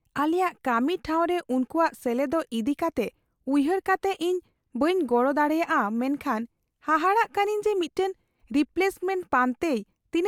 ᱟᱞᱮᱭᱟᱜ ᱠᱟᱹᱢᱤ ᱴᱷᱟᱶ ᱨᱮ ᱩᱱᱠᱩᱭᱟᱜ ᱥᱮᱞᱮᱫᱚᱜ ᱤᱫᱤ ᱠᱟᱛᱮ ᱩᱭᱦᱟᱹᱨ ᱠᱟᱛᱮ, ᱤᱧ ᱵᱟᱹᱧ ᱜᱚᱲᱚ ᱫᱟᱲᱮᱭᱟᱜᱼᱟ ᱢᱮᱱᱠᱷᱟᱱ ᱦᱟᱦᱟᱲᱟ ᱠᱟᱹᱱᱟᱹᱧ ᱡᱮ ᱢᱤᱫᱴᱟᱝ ᱨᱤᱯᱞᱮᱥᱢᱮᱱᱴ ᱯᱟᱱᱛᱮᱭ ᱛᱤᱱᱟᱹᱜ